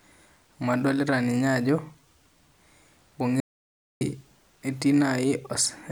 amu adolita Ajo